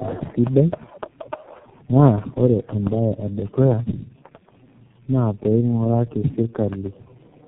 sidai naa ore embaye edukuya naa peing'uraki sirkali